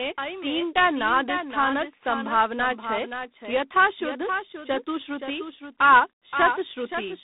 अहिमे तीनटा नाद स्थानक सम्भावना छै यथा शुद्ध, चतुश्रुति आ